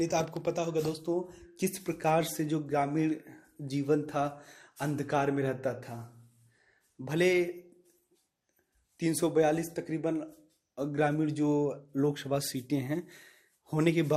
नहीं तो आपको पता होगा दोस्तों किस प्रकार से जो ग्रामीण जीवन था अंधकार में रहता था भले 342 तकरीबन ग्रामीण जो लोकसभा सीटें हैं होने के